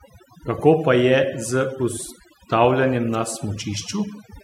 Kako pa je z ustavljanjem na smučišču?